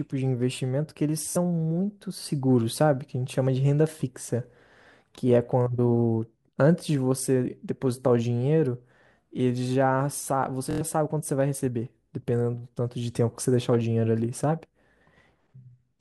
tipos de investimento que eles são muito seguros, sabe? Que a gente chama de renda fixa, que é quando antes de você depositar o dinheiro, ele já sa- você sabe quanto você vai receber, dependendo do tanto de tempo que você deixar o dinheiro ali, sabe?